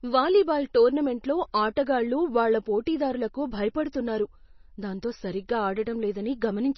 Volleyball టోర్నమెంట్లో ఆటగాళ్ళు వాళ్ళ పోటీదార్లకు భయపడుతున్నారు, దాంతో సరిగా ఆడటం లేదని గమనించాను.